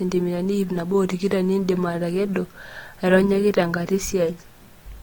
sentimitani ip nabo otikitam nindim atakedo aironyaki tenkata esiai.